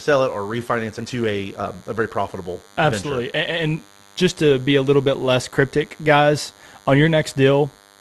sell it or refinance it into a um, a very profitable absolutely venture. and just to be a little bit less cryptic guys on your next deal